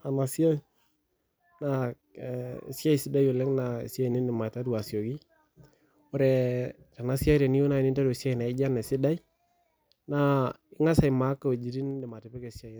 siaai naa esiaai sidai oleng naa esiaai nindin aiteru mapema asioki, ore ena siaai teniyieu naaji ena siaai esidai naa ing'as aimaak ewuejitin nindim atipika esiaai